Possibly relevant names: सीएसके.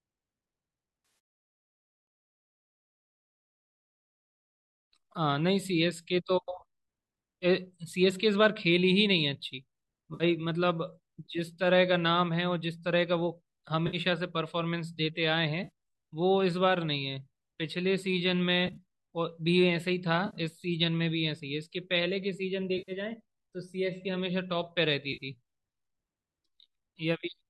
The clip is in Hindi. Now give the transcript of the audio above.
हाँ नहीं सीएसके तो सीएसके इस बार खेली ही नहीं अच्छी भाई मतलब जिस तरह का नाम है और जिस तरह का वो हमेशा से परफॉर्मेंस देते आए हैं वो इस बार नहीं है पिछले सीजन में और भी ऐसे ही था इस सीजन में भी ऐसे ही है इसके पहले के सीजन देखे जाए तो सीएसके हमेशा टॉप पे रहती थी या